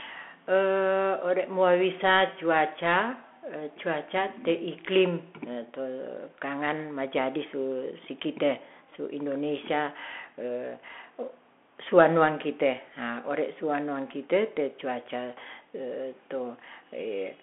ore' mowawisa cuaca, cuaca te iklim ko kangan majadi su sikite su indonesia, su wanuang kite haa ore suwanuang kite te cuaca